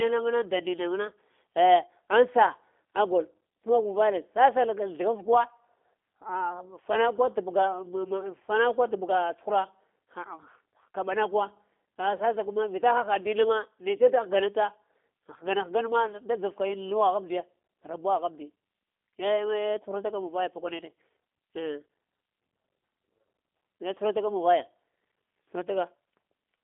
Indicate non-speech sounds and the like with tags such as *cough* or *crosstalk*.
na məna ŋ dandi na na, eh ansa agol dow muvanal sassa ka zləhaf kowa, fana ko t’ bəga mən fanal ko t’ bəga cuhura, ŋ kaɓa na kuwa ah sasa kuma vita hahaɗ ndin ma shərta həga nata ghəga na ghəgal ma dat dzurka na rubuwa haŋ ndiya rabuwa ghan mdiya, eh cuhura ta ka muŋ vaya pakwa ne ɗe *hesitation* tsuhurata ka muŋ vaya cuhurataka